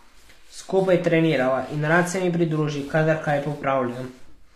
Skupaj trenirava in rad se mi pridruži, kadar kaj popravljam.